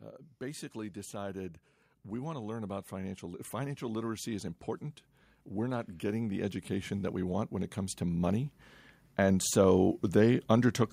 uh, basically decided we want to learn about financial financial literacy is important. We're not getting the education that we want when it comes to money, and so they undertook